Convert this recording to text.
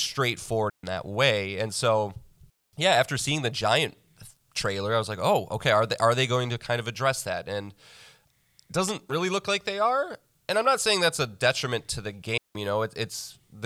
straightforward that way. And so, yeah, after seeing the giant trailer, I was like, oh, okay, are they are they going to kind of address that? And it doesn't really look like they are and I'm not saying that's a detriment to the game. You know, it, it's